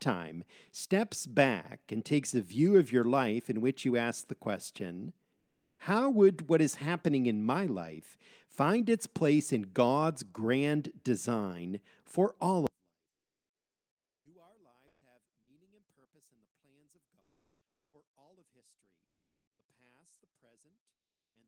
time, steps back and takes a view of your life in which you ask the question How would what is happening in my life find its place in God's grand design for all of life? Do our lives have meaning and purpose in the plans of God for all of history, the past, the present, and the